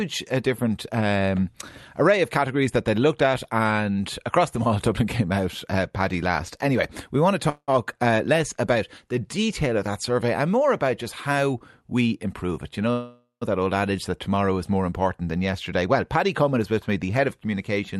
uh, different um, array of categories that they looked at and across them all Dublin came out uh, paddy last. Anyway, we want to talk uh, less about the detail of that survey and more about just how we improve it. You know that old adage that tomorrow is more important than yesterday? Well, Paddy Comyn is with me, the head of communications